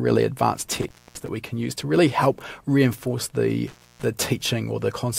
really really advanced we can use to really help reinforce the the teaching or the concepts